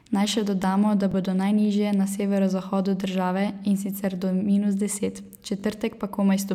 Naj še dodamo, da bodo najnižje na severozahodu države, in sicer do minus deset, v četrtek pa komaj